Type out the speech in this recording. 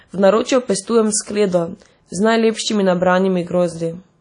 V naročju pestujem skledo z najlepšimi nabranimi grozdi.